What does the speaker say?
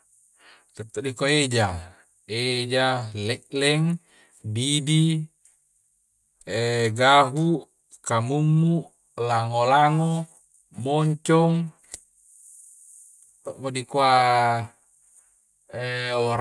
ta'tu intu dikuai eja eja, le'leng didi' e gahu kamummu lango-lango moncong rie to mo dikua